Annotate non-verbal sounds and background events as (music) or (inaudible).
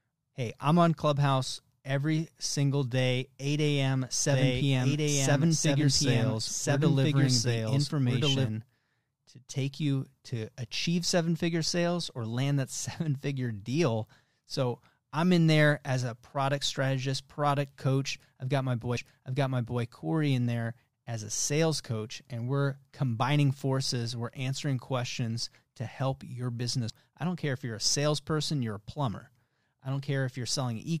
Hey, I'm on Clubhouse every single day, 8 a.m., 7 p.m., seven figure sales. We're delivering the information to take you to achieve seven figure sales or land that (laughs) seven figure deal. So I'm in there as a product strategist, product coach. I've got my boy Corey in there as a sales coach, and we're combining forces, we're answering questions to help your business I don't care if you're a salesperson, you're a plumber. I don't care if you're selling e